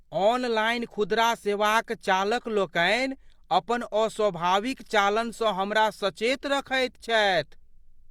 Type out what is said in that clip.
Online खुदरा सेवाक चालकलोकनि अपन अस्वाभाविक चालनसँ हमरा सचेत रखैत छथि।